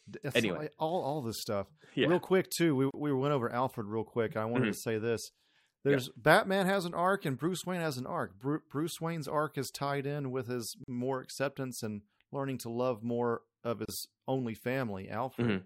anyway, like all all this stuff. Yeah. Real quick too, we we went over Alfred real quick. I wanted mm-hmm. to say this. There's yeah. Batman has an arc and Bruce Wayne has an arc. Bruce Wayne's arc is tied in with his more acceptance and learning to love more of his only family, Alfred. Mm-hmm.